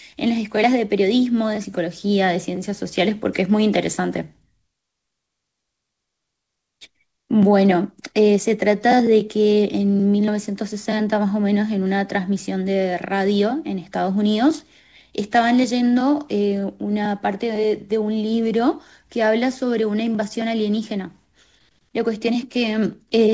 en las escuelas de periodismo, de psicología, de ciencias sociales, porque es muy interesante. Bueno, eh, se trata de que en mil novecientos sesenta más o menos, en una transmisión de radio en Estados Unidos, estaban leyendo eh, una parte de, de un libro que habla sobre una invasión alienígena. La cuestión es que eh,